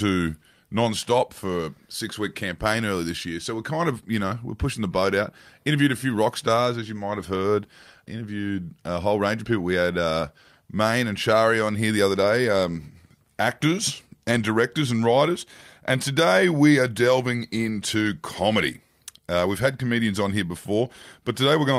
to non-stop for six week campaign earlier this year. So we're kind of, you know, we're pushing the boat out. Interviewed a few rock stars, as you might have heard. Interviewed a whole range of people. We had uh, Main and Shari on here the other day, um, actors and directors and writers. And today we are delving into comedy. Uh, we've had comedians on here before, but today we're going